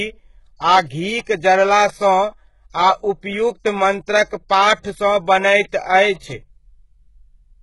आ घीक जरलासँ आ उपयुक्त मन्त्रक पाठसँ बनैत अछि।